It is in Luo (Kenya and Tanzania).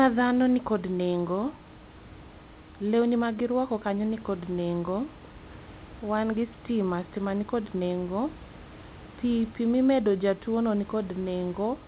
dhano nikod nengo. Lewni magirwako kanyo nikod nengo. Wan gi stima, stima nikod nengo. Pi, pi mimedo jatuono nikod nengo.